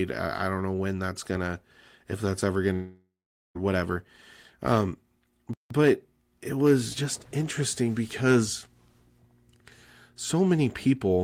I, I don't know when that's going to, if that's ever going whatever. Um, but it was just interesting because so many people